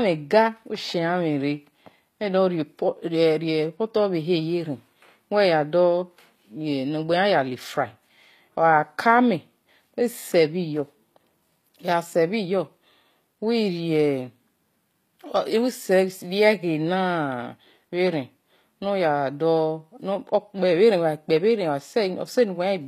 ga-wi-shien wi doh ri potu obhe-he yere uwi kpe ogha-ika uwi-sebhi yo wirie ghena-bhe-ren ogho